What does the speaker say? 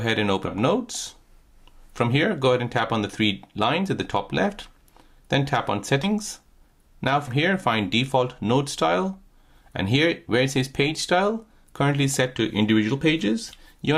ahead and open up Notes. From here, go ahead and tap on the three lines at the top left, then tap on Settings. Now from here, find Default Note Style. And here, where it says Page Style, currently set to individual pages, you